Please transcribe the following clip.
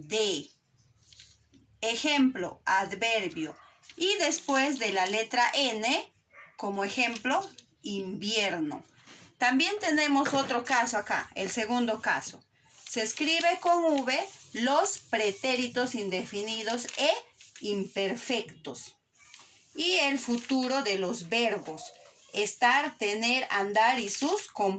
de. Ejemplo, adverbio. Y después de la letra N, como ejemplo, invierno. También tenemos otro caso acá, el segundo caso. Se escribe con V los pretéritos indefinidos e imperfectos. Y el futuro de los verbos. Estar, tener, andar y sus